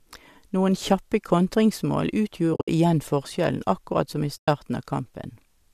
Noen kjappe kontringsmål utgjorde igjen forskjellen, akkurat som i starten av kampen.